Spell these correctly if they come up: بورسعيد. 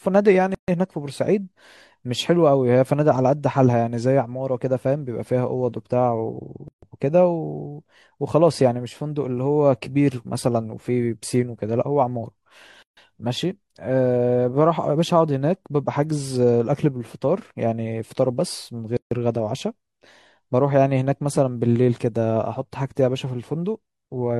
فنادق يعني هناك في بورسعيد مش حلوة قوي هي فنادق على قد حالها يعني زي عمارة كده فاهم بيبقى فيها أوض وبتاع و- وكده و... وخلاص يعني مش فندق اللي هو كبير مثلا وفيه بسين وكده لا هو عمارة ماشي أه بروح يا باشا اقعد هناك ببقى حاجز آه، الاكل بالفطار يعني فطار بس من غير غدا وعشاء بروح يعني هناك مثلا بالليل كده احط حاجتي يا باشا في الفندق و-